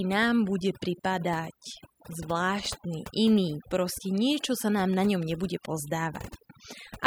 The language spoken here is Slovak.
nám bude pripadať zvláštny, iný, proste niečo sa nám na ňom nebude pozdávať.